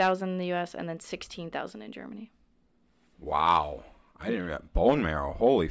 in the US and then 16,000 in Germany. Wow. I didn't get bone marrow. Holy